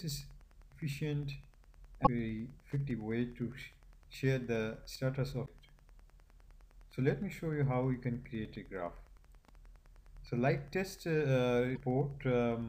is efficient very effective way to sh share the status of project. So let me show you how you can create a graph. So like test uh, report, um,